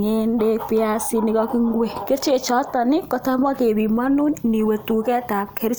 ngendek, piasinik ak ingwek. Kerichechoton kotam kepimanun ngiwe duketab